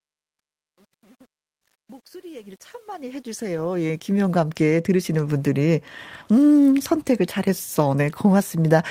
잘했어요. 왜냐면 목소리 얘기를 참 많이 해주세요. 예, 김영과 함께 들으시는 분들이. 음, 선택을 잘했어. 네, 고맙습니다.